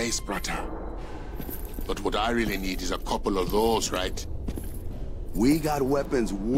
brother. But what I really need is a couple of those, right? We got weapons